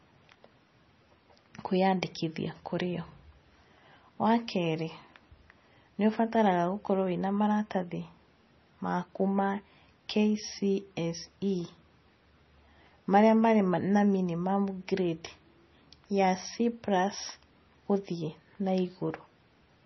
kwĩandĩkithia kũrĩ yo. Wa kerĩ nĩ ũbataraga gũkorwo wĩna maratathi maku ma KCSE marĩa marĩ na minimum grade ya C+ gũthiĩ naigũrũ.